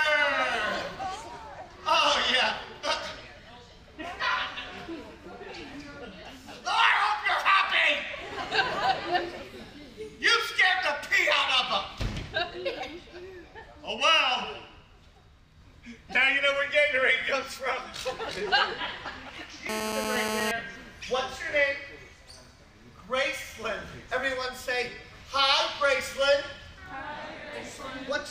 Oh, wow. Now you know where Gatorade comes from. Houston right there. What's your name? Graceland. Everyone say, hi, Graceland. Hi, Graceland. What's